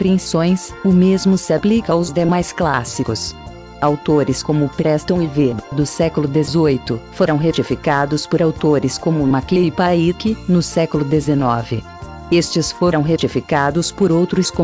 compreensões, o mesmo se aplica aos demais clássicos. Autores como Preston e V, do século XVIII, foram retificados por autores como Mackey e Paik no século XIX. Estes foram retificados por outros como